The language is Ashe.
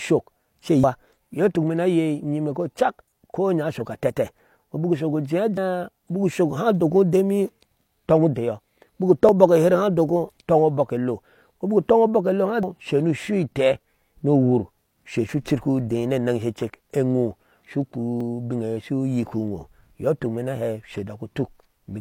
ushok she yikuwa iyɔɔ ituk ime naa yei inyime kocak ujea ajea bik oshok haa udokioŋo udeme toŋ udeyɔ tɔnne obɔk esher haa udokiyo tɔŋ ɔbok elo iŋo bik utɔŋ obɔk elo haa usher ni ushui udee ni eneŋshecek eŋo shu kpea ubin eye shu yikihinyo iyɔɔ ituk imee ni ahee ushe udak utuk